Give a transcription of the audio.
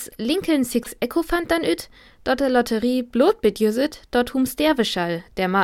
Lincoln Six Echo fand dann üt, dort der Lotterie blot bedjüset, dort hums der der ma